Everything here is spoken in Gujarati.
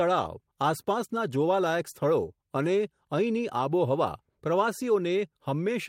તળાવ, આસપાસના જોવા લાયક સ્થળો, અને, અહીંની આબોહવા, પ્રવાસીઓને, હંમેશા